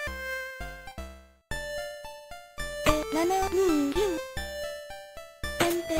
7二竜先手